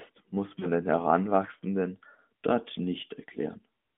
muss man den Heranwachsenden dort nicht erklären.